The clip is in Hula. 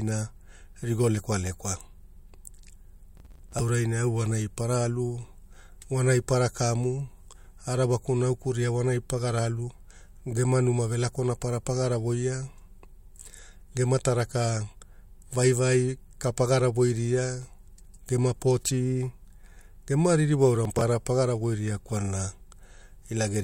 vonai rigo lekwa lekwa aurai ne au wanai para alu vonai para kamu arawaku nauku na vonai paara alu gemu numa velakona pagara voia gema taraka vaiva kika pagara voiria, gema poti, gema ririwa aura pagara voiria kwalana ila